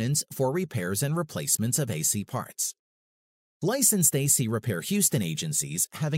for repairs and replacements of AC parts. Licensed AC Repair Houston agencies having